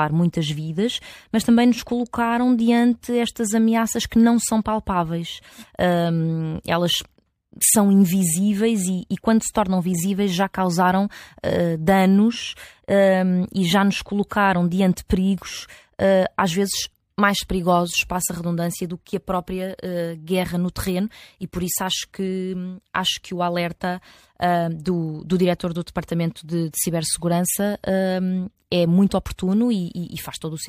muitas vidas, mas também nos colocaram diante estas ameaças que não são palpáveis. elas são invisíveis e, e, quando se tornam visíveis já causaram uh, danos um, ehm, e já nos colocaram diante perigos, uh, às vezes mais perigosos, passa a redundância, do que a própria uh, guerra no terreno, e por isso acho que, acho que o alerta do, do diretor do Departamento de, de Cibersegurança ehm, é muito oportuno e, e, e faz todo o